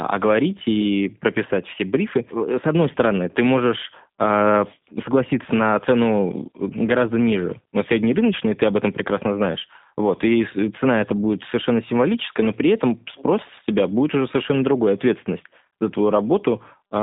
оговорить и прописать все брифы. С одной стороны, ты можешь а, согласиться на цену гораздо ниже. Но среднерыночный, ты об этом прекрасно знаешь. Вот. И цена это будет совершенно символическая, но при этом спрос с тебя будет уже совершенно другой. Ответственность за твою работу